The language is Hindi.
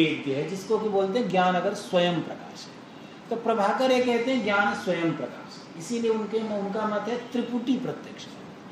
वेद्य है जिसको कि बोलते हैं ज्ञान अगर स्वयं प्रकाश है तो प्रभाकर ये कहते हैं ज्ञान स्वयं प्रकाश इसीलिए उनके उनका मत है त्रिपुटी प्रत्यक्ष